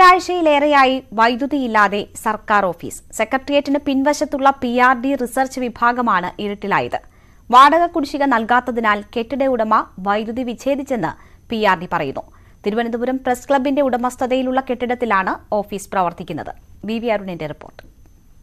ഒരാഴ്ചയിലേറെയായി വൈദ്യുതിയില്ലാതെ സർക്കാർ ഓഫീസ് സെക്രട്ടേറിയറ്റിന് പിൻവശത്തുള്ള പി ആർ ഡി റിസർച്ച് വിഭാഗമാണ് ഇരുട്ടിലായത് വാടക കുടിശ്ശിക നൽകാത്തതിനാൽ കെട്ടിട ഉടമ വൈദ്യുതി വിച്ഛേദിച്ചെന്ന് പി ആർ ഡി പറയുന്നു തിരുവനന്തപുരം പ്രസ് ക്ലബിന്റെ ഉടമസ്ഥതയിലുള്ള കെട്ടിടത്തിലാണ് ഓഫീസ് പ്രവർത്തിക്കുന്നത് റിപ്പോർട്ട്